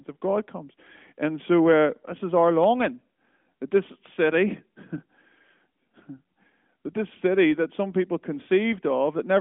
of God comes. And so uh, this is our longing that this city, that this city that some people conceived of, that never